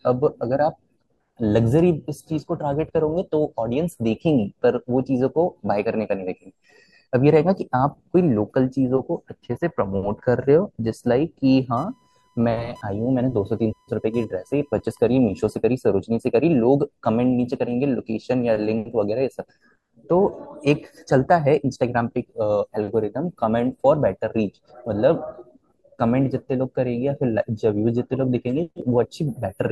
अब अगर आप लग्जरी इस चीज को टारगेट करोगे तो ऑडियंस देखेंगी पर वो चीजों को बाय करने का नहीं देखेंगे अब ये रहेगा कि आप कोई लोकल चीजों को अच्छे से प्रमोट कर रहे हो जिस लाइक कि हाँ मैं आई हूँ मैंने दो सौ तीन सौ रुपए की ड्रेस ही परचेस करी मीशो से करी सरोजनी से करी लोग कमेंट नीचे करेंगे लोकेशन या लिंक वगैरह ये सब तो एक चलता है इंस्टाग्राम पे algorithm comment for better reach मतलब कमेंट जितने लोग करेंगे या फिर व्यूज जितने लोग दिखेंगे वो अच्छी बेटर